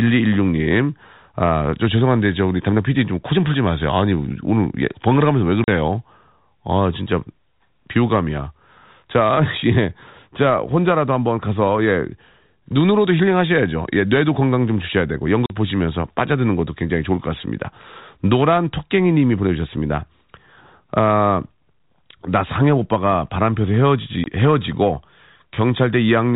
1216님. 아, 저 죄송한데 저 우리 담당 PD 좀코좀 풀지 마세요. 아니 오늘 예, 번갈아 가면서 왜 그래요? 아 진짜 비호감이야. 자, 예. 자, 혼자라도 한번 가서 예. 눈으로도 힐링하셔야죠. 예, 뇌도 건강 좀 주셔야 되고 연극 보시면서 빠져드는 것도 굉장히 좋을 것 같습니다. 노란 토깽이님이 보내주셨습니다. 아, 나 상혁 오빠가 바람 펴서 헤어지지 헤어지고 경찰대 2학년